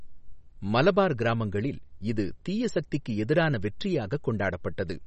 மலபார் கிராமங்களில், இது தீயசக்திக்கு எதிரான வெற்றியாக கொண்டாடப்பட்டது.